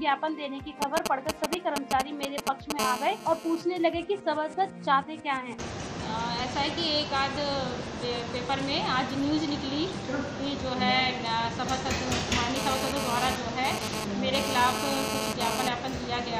ज्ञापन देने की खबर पढ़कर सभी कर्मचारी मेरे पक्ष में आ गए और पूछने लगे की सभा चाहते क्या है ऐसा है कि एक आध पेपर में आज न्यूज़ निकली कि जो है सभासद माननीय सभासदों द्वारा जो है मेरे खिलाफ कुछ ज्ञापन व्यापन दिया गया